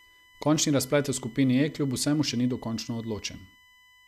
Končni razplet v skupini E kljub vsemu še ni dokončno odločen.